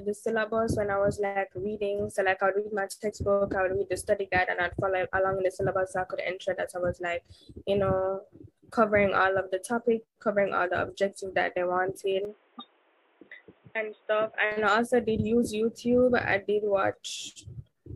the syllabus when I was like reading. So like I would read my textbook, I would read the study guide, and I'd follow along in the syllabus so I could ensure that I was like, you know, covering all of the topic, covering all the objective that they wanted and stuff. And I also did use YouTube. I did watch